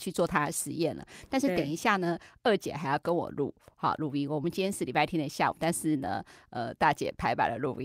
去做她的实验了。但是等一下呢，二姐还要跟我录，好录音。我们今天是礼拜天的下午，但是呢，呃，大姐排版了录